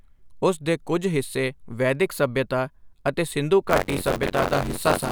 ਉਸ ਦੇ ਕੁਝ ਹਿੱਸੇ ਵੈਦਿਕ ਸੱਭਿਅਤਾ ਅਤੇ ਸਿੰਧੂ ਘਾਟੀ ਸੱਭਿਅਤਾ ਦਾ ਹਿੱਸਾ